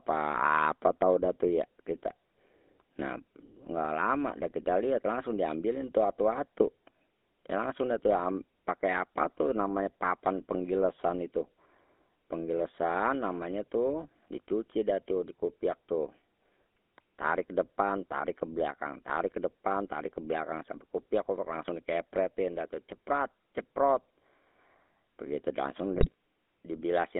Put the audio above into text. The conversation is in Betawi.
apa apa tahu dah tu ya kita nah enggak lama dah kita lihat langsung diambilin tu atu atu ya langsung dah tu pakai apa tuh namanya papan penggilesan itu penggilesan namanya tuh dicuci dah tu di kupyak tuh tarik depan tarik ke belakang tarik ke depan tarik ke belakang sambil ke kupyek langsung dikepretin atau ceprat ceprot, begitu langsung dibilasin